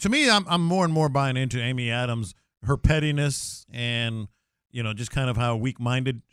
to me, I'm I'm more and more buying into Amy Adams, her pettiness, and you know just kind of how weak minded